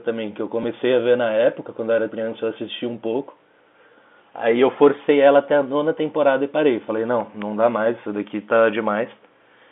também, que eu comecei a ver na época, quando eu era criança, eu assisti um pouco. Aí eu forcei ela até a nona temporada e parei. Falei, não, não dá mais, isso daqui tá demais.